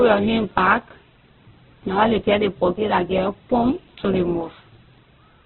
your hand back la why ley get ley bucky la get pump to ley mouth